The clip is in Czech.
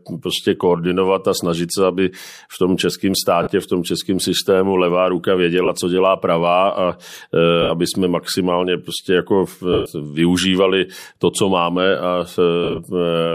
prostě koordinovat a snažit se, aby v tom českém státě, v tom českém systému levá ruka věděla, co dělá pravá a aby jsme maximálně prostě jako využívali dodržovali to, co máme. A, e,